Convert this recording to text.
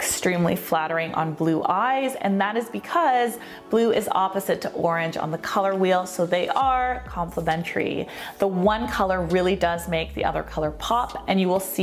extremely flattering on blue eyes, and that is because blue is opposite to orange on the color wheel, so they are complementary. The one color really does make the other color pop, and you will see